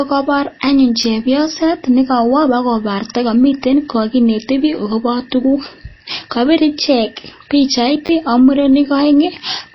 kokabar anyun chepyoset nekawaa kobarta komamiten kokakinete akoba tuguk akibir ichek bichait amurenik aeng